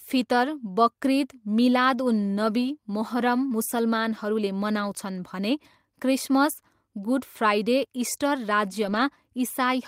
फितर, बक्रिद, मिलाद उन नबी, मोहर्रम मुसलमानहरूले मनाउँछन् भने क्रिसमस, गुड फ्राइडे, इस्टर राज्यमा इसाईहरूले